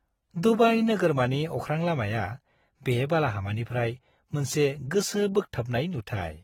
Dubai नोगोरमानि अख्रांलामाया बे बालाहामानिफ्राय मोनसे गोसो बोग्थाबनाय नुथाय।